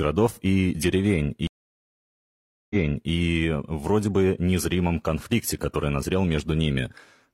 городов и деревень, и вроде бы незримом конфликте, который назрел между ними.